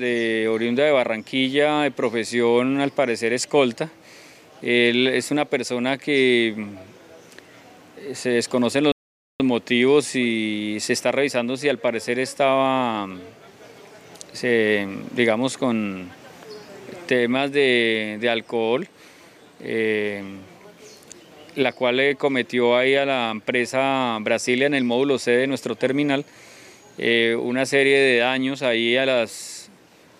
de oriunda de Barranquilla, de profesión al parecer escolta. Él es una persona que mm, se desconocen los motivos y se está revisando si al parecer estaba, mm, digamos, con temas de, alcohol, eh, la cual le cometió ahí a la empresa Brasilia en el módulo C de nuestro terminal. Eh, una serie de daños ahí a, las,